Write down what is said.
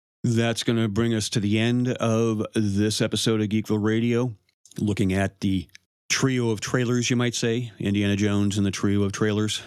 That's going to bring us to the end of this episode of Geekville Radio, looking at the trio of trailers, you might say Indiana Jones and the trio of trailers